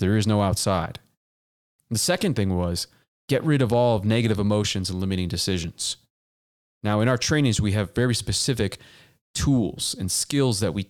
there is no outside. The second thing was get rid of all of negative emotions and limiting decisions. Now, in our trainings, we have very specific tools and skills that we